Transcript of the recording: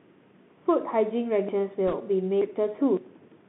food hygiene regulations will be made stricter too